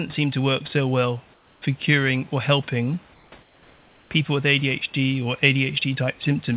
seem to work so well for curing or helping people with ADHD or ADHD type symptoms.